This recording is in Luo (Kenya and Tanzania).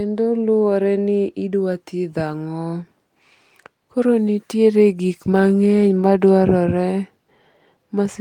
kendo luwore ni idwa thiedho ang'o. Koro nitie gik mang'eny madwarore. Ma